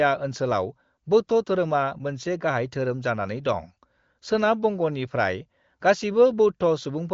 ओनसोलाव बौद्ध धोरोमा मोनसे गाहाय धोरोम जानानै दं; सोनाब बंग'नि फ्राय गासिबो बौद्ध सुबुंफोरा